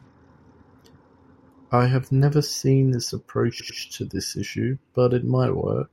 I have never seen this approach to this issue, but it might work.